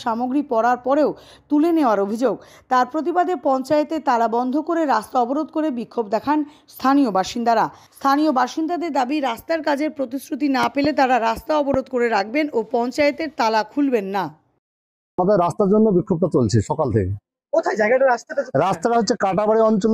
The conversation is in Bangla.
সামগ্রী পড়ার পরেও তুলে নেওয়ার অভিযোগ তার প্রতিবাদে পঞ্চায়েতে তালা বন্ধ করে রাস্তা অবরোধ করে বিক্ষোভ দেখান স্থানীয় বাসিন্দারা স্থানীয় বাসিন্দাদের দাবি রাস্তার কাজের প্রতিশ্রুতি না পেলে তারা রাস্তা অবরোধ করে রাখবেন ও পঞ্চায়েতের তালা খুলবেন না আমাদের রাস্তার জন্য বিক্ষোভটা চলছে সকাল থেকে কোথায় জায়গাটা রাস্তাটা রাস্তাটা হচ্ছে কাটাবাড়ি অঞ্চলের